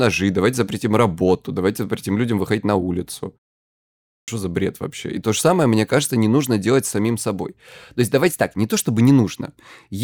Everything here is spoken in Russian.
ножи, давайте запретим работу, давайте запретим людям выходить на улицу. что за бред вообще? И то же самое, мне кажется, не нужно делать самим собой. То есть давайте так, не то чтобы не нужно.